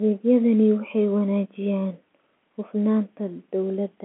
Adeegyadani waxay wanaajiyaan hufnaanta dawladda.